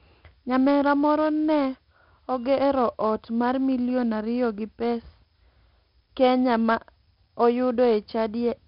Nyamera moro ne ogero ot mar milion ariyo gi pes kenya ma oyudo e chadi